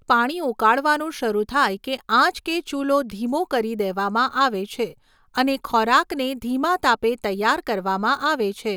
પાણી ઉકળવાનું શરૂ થાય કે આંચ કે ચૂલો ધીમો કરી દેવામાં આવે છે અને ખોરાકને ધીમા તાપે તૈયાર કરવામાં આવે છે.